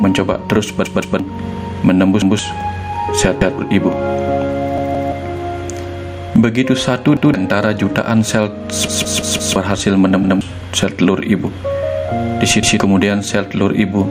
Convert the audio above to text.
mencoba terus berjuang menembus sel telur ibu. Begitu satu di antara jutaan sel sperma itu berhasil menembus sel telur ibu. Di situ kemudian sel telur ibu